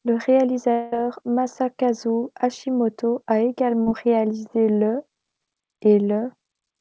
Le réalisateur Masakazu Hashimoto a également réalisé le ' et le '.